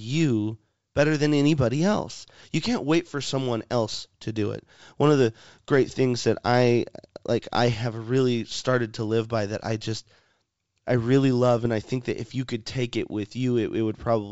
you better than anybody else. You can't wait for someone else to do it. One of the great things that I like I have really started to live by that I just I really love and I think that if you could take it with you it, it would probably